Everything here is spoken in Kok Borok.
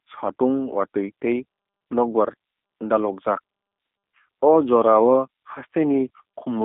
satung watui tei nokbar dalojak. O jorao hasteni khumrok